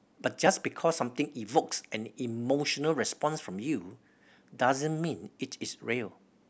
but just because something evokes an emotional response from you doesn't mean it is real